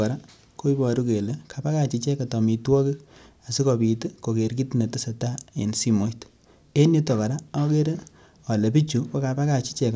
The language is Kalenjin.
koraa koboru kolee kabach ichek omitwokik asikopit koger kit netesetai